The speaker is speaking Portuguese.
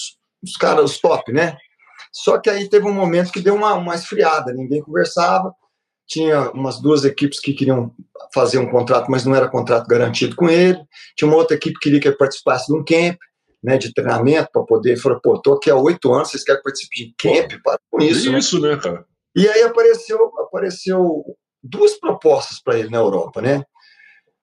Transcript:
os caras, os top, né? Só que aí teve um momento que deu uma, uma esfriada, ninguém conversava tinha umas duas equipes que queriam fazer um contrato, mas não era contrato garantido com ele. Tinha uma outra equipe que queria que ele participasse de um camp, né, de treinamento para poder. Falou, pô, tô aqui há oito anos, vocês querem participar de de camp? Para com isso. Né? isso, né? né, cara? E aí apareceu, apareceu duas propostas para ele na Europa, né?